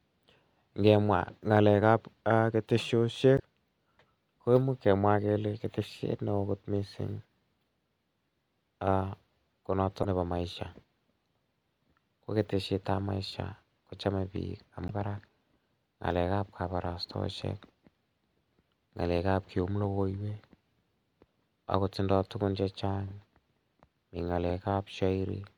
Ngemwa ng'alekab ketesioshek koimuuch kemwa kele keteshiet ne oo kot mising' ko noto nebo maisha ko keteshietab maisha kochomei biik amu barak ng'alekab kabarastaoshek ng'alekab keum lokoiwek oko tindoi tukun chechang' eng' ng'alekab shauri